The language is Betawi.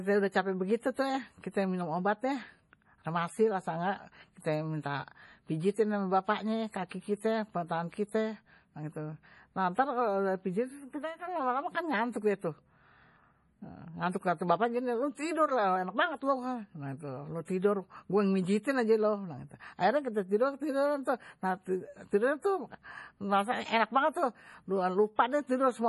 udah capek begitu dah tuh kite minum obat rheumacyl asal ga kite minta pijitin ama bapaknye kaki kite tangan kite nah ntar kalo udah dipijitin kite kan lama lama ngantuk, ngantuk kate bapaknye gini loe tidur enak banget loe bilang gitu, akhirnye kite tidur ketiduran tuh, nah tidur tuh merasa enak banget tuh udah lupa deh semua